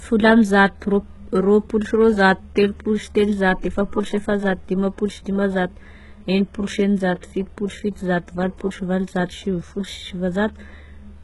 folo ambizato, roapo- roapolo sy roanjato, telopolo sy telozato, efapolo sy efazato, dimampolo sy dimanzato, enimpolo sy eninjato, fitopolo sy fitonjato, valopolo sy valonzato, sivifolo sy sivanjato,